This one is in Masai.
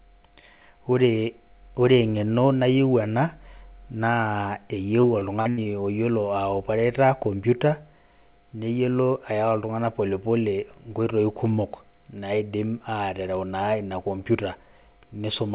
Ore eng'eno nayieu ena, naa eyieu oltung'ani oyiolo aopareta computer, neyiolo ayawa iltung'anak polepole nkoitoi kumok naidim atereu naa ina computer ,nisumare.